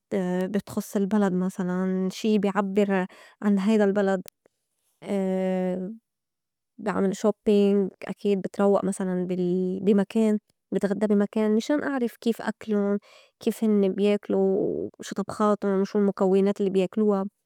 بتخُص البلد مسلاً شي بي عبّر عن هيدا البلد بعمل shopping، أكيد بتروّئ مسلاً بال- بي مكان وبتغدّى بي مكان مشان أعرف كيف أكلُن؟ كيف هنّي بياكلو؟ وشو طبخاتُن؟ وشو المكوّنات الّي بياكلوا؟